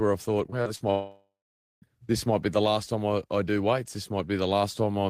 where I've thought, wow, this might this might be the last time I, I do weights. This might be the last time